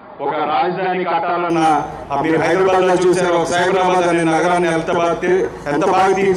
ఒక రాజధాని కట్టాలన్న మీరు హైదరాబాద్ లో చూసారు సైబరాబాద్ అనే నగరాన్ని ఎంత బాగా ఎంత బాగా